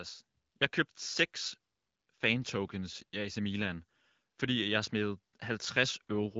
Jeg købte seks fan-tokens i AC Milan, fordi jeg smed 50 euro